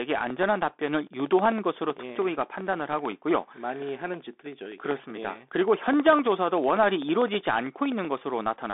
안전한 답변을 유도한 것으로 예. 특조위가 예. 판단을 하고 있고요. 많이 하는 짓들이죠. 이게. 그렇습니다. 예. 그리고 현장 조사도 원활히 이루어지지 않고 있는 것으로